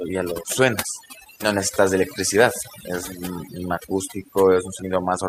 lo, suenas. no necesitas electricidad. Es un acústico, es un sonido más